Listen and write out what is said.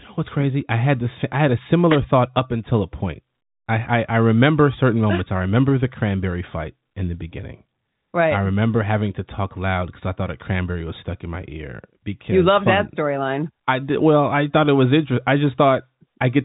know what's crazy? I had this. I had a similar thought up until a point. I, I, I remember certain moments. I remember the cranberry fight in the beginning. Right. I remember having to talk loud because I thought a cranberry was stuck in my ear. Because you love that storyline. I did. Well, I thought it was interesting. I just thought I get